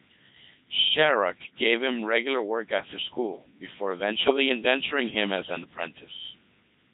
Sharrock gave him regular work after school, before eventually indenturing him as an apprentice.